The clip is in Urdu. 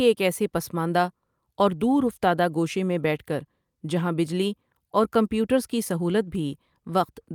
کے ایک ایسے پسماندہ اور دورافتادہ گوشے میں بیٹھ کر جہان بجلی اور کمپیوٹرز کی سہولت بھی وقت